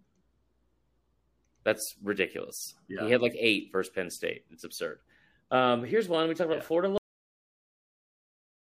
That's ridiculous. Yeah. He had like eight versus Penn State. It's absurd. Um, here's one. We talked about yeah. Florida a little